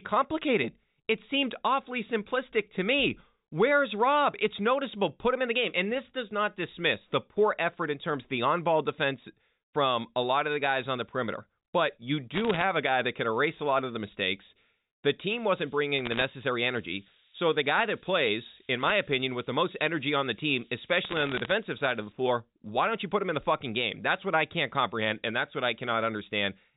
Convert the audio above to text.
complicated. It seemed awfully simplistic to me. Where's Rob? It's noticeable. Put him in the game. And this does not dismiss the poor effort in terms of the on-ball defense from a lot of the guys on the perimeter. But you do have a guy that can erase a lot of the mistakes. The team wasn't bringing the necessary energy. So the guy that plays, in my opinion, with the most energy on the team, especially on the defensive side of the floor, why don't you put him in the fucking game? That's what I can't comprehend, and that's what I cannot understand,